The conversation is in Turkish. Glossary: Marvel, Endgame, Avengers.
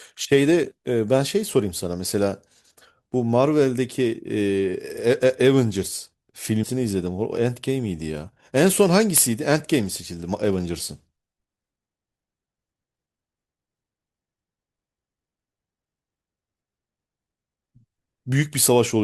Şeyde e, ben şey sorayım sana mesela bu Marvel'deki e, A- A- Avengers filmlerinin tanesini izledim. O Endgame'iydi ya. En son hangisiydi? Endgame seçildi Ma- Avengers'ın. Büyük bir savaş